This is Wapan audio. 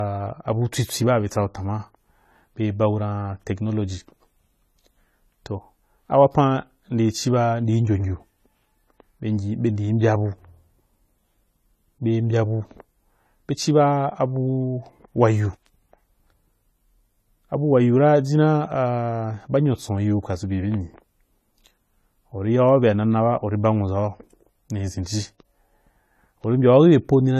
baa autsuwitwo baa bestav tama bei baku dan a technology, toh awapan ndizhibaa ndii ngyongyu begii-bendii mbya bei mbyaabu bechiba abuu wayu abuwamyura jiane aa bantsaa yiu ka senbi imyi. uri yau bea nanaba uri ba nwuzau nii